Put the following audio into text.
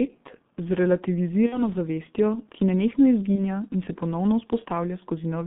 z relativizirano zavestjo, ki nenehno izginja in se ponovno vzpostavlja skozi